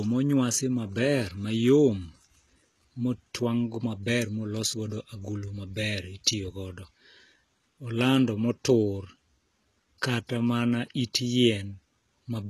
monywasi maber, mayom motwang' go maber molos godo agulu maber itiyo godo. Olando motur kata mana it yien